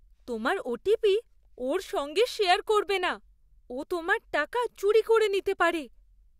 তোমার ওটিপি ওর সঙ্গে শেয়ার করবে না। ও তোমার টাকা চুরি করে নিতে পারে।